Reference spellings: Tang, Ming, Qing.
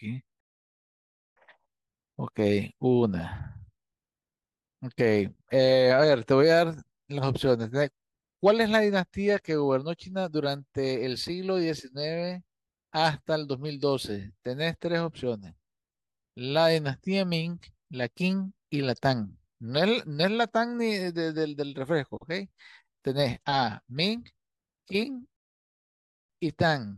aquí. Ok, una. Ok, eh, a ver, te voy a dar las opciones. Tiene- ¿Cuál es la dinastía que gobernó China durante el siglo XIX hasta el 2012? Tenés tres opciones. La dinastía Ming, la Qing y la Tang. No es, no es la Tang ni de- de- del, del refresco, ¿ok? Tenés a Ming, Qing y Tang.